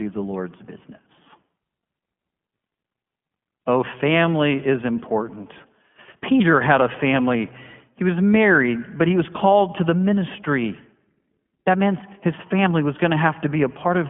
do the Lord's business. Oh, family is important. Peter had a family. He was married, but he was called to the ministry. That means his family was going to have to be a part of